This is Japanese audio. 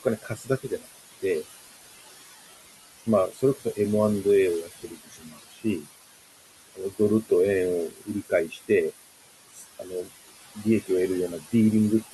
金貸すだけじゃなくって、まあ、それこそ M&A をやってる部署もあるし、あの、ドルと円を売り買いして、すあの、利益を得るようなディーリングって